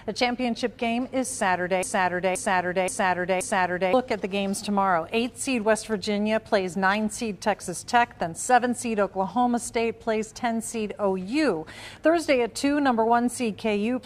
The championship game is Saturday look at the games tomorrow. Eight seed West Virginia plays nine seed Texas Tech, then seven seed Oklahoma State plays 10 seed OU. Thursday at two, number one seed KU